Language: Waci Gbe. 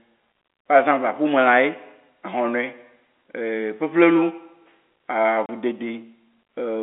Par exemple, aƒe me lã ye. Ahɔnɔɛ, ƒeƒlelu ʋudedi,